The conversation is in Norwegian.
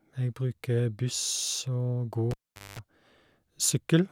Jeg bruker buss og går sykkel.